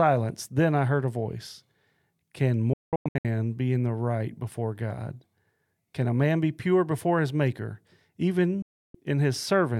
silence. Then I heard a voice. Can mortal man be in the right before God? Can a man be pure before his Maker? Even in his servants